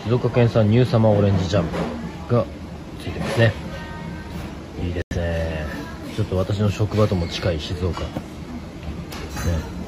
静岡県産ニューサマーオレンジジャムがついてますねいいでねちょっと私の職場とも近い静岡ね